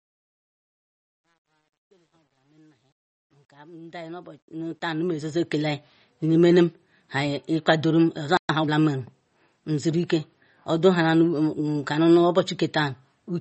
durum nnagbahuri Ikwele nha-obula me nnanyi nka ndayi nuobuchi nu taa nmezizi yekelayi nemem ha kwadurum oza nha-obula merum nzirike oduhanam nkanu obuchi ketaan